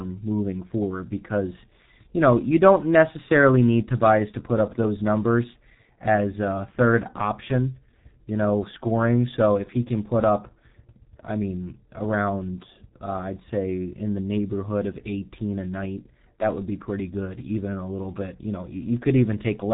moving forward because you know you don't necessarily need Tobias to put up those numbers as a third option, you know, scoring. So if he can put up, I mean, around uh, I'd say in the neighborhood of 18 a night. That would be pretty good, even a little bit. You know, you could even take